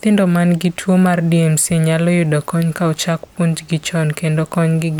Nyithindo ma nigi tuwo mar DMC nyalo yudo kony ka ochak puonjgi chon kendo konygi